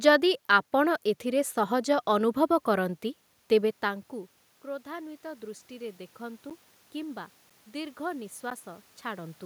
ଯଦି ଆପଣ ଏଥିରେ ସହଜ ଅନୁଭବ କରନ୍ତି, ତେବେ ତାଙ୍କୁ କ୍ରୋଧାନ୍ୱିତ ଦୃଷ୍ଟିରେ ଦେଖନ୍ତୁ କିମ୍ବା ଦୀର୍ଘନିଃଶ୍ୱାସ ଛାଡ଼ନ୍ତୁ ।